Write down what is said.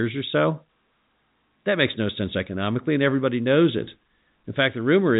years or so. That makes no sense economically, and everybody knows it. In fact, the rumor